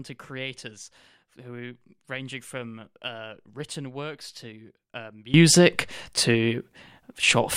creators who ranging from uh, written works to uh, music to short